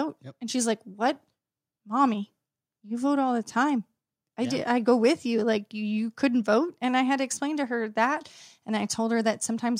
vote. Yep. And she's like, "What, mommy? You vote all the time." I yeah. did. I go with you. Like you couldn't vote, and I had to explain to her that, and I told her that sometimes